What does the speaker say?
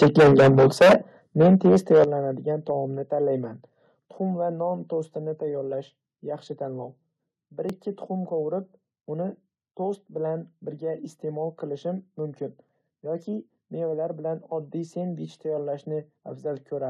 cheklangan bo‘lsa, men tez tayyorlanadigan taomni tanlayman. Tuxum va non tostini tayyorlash – yaxshi tanlov. Bir-ikki tuxum qovurib, uni tost bilan birga iste'mol qilishim mumkin, yoki meva bilan oddiy sendvich tayyorlashni afzal